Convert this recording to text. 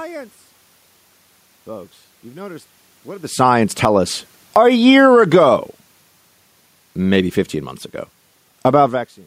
science. Folks, you've noticed what did the science tell us a year ago? Maybe 15 months ago about vaccines